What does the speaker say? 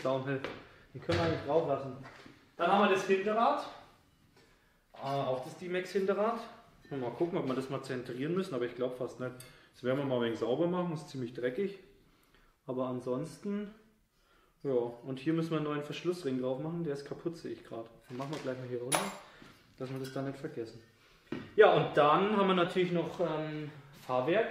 Downhill. Den können wir eigentlich drauf lassen. Dann haben wir das Hinterrad. Ah, auch das D-Max Hinterrad. Mal gucken, ob wir das mal zentrieren müssen, aber ich glaube fast nicht. Das werden wir mal ein wenig sauber machen, das ist ziemlich dreckig. Aber ansonsten ja, und hier müssen wir einen neuen Verschlussring drauf machen, der ist kaputt, sehe ich gerade. Machen wir gleich mal hier runter, dass wir das dann nicht vergessen. Ja, und dann haben wir natürlich noch ähm, Fahrwerk.